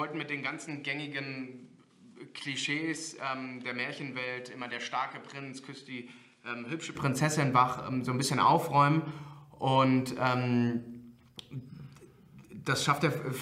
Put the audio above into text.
wollten mit den ganzen gängigen Klischees ähm, der Märchenwelt, immer der starke Prinz küsst die ähm, hübsche Prinzessin wach, ähm, so ein bisschen aufräumen. Und ähm, das schafft der Film